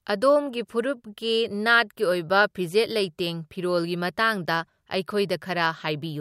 ꯑꯗꯣꯝꯒꯤ ꯐꯨꯔꯨꯞꯀꯤ ꯅꯥꯠꯀꯤ ꯑꯣꯏꯕ ꯐꯤꯖꯦꯠ ꯂꯩꯇꯦꯡ ꯐꯤꯔꯣꯜꯒꯤ ꯃꯇꯥꯡꯗ ꯑꯩꯈꯣꯏꯗ ꯈꯔ ꯍꯥꯏꯕꯤꯌꯨ꯫